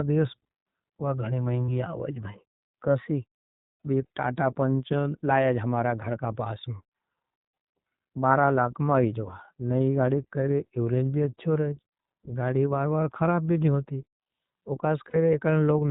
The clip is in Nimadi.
देश गणे महईंगी आओज भाई। कसी, बीप टाटा पंचल, लायेज हमारा घर का पास मुझूं। बारा लाक महाईज वाँ। नई गारी कह रहे, इवरेज भी अच्छो रहे। गारी बार बार खराब भी नहीं होती। वो कास कह रहे है, एकाले लोग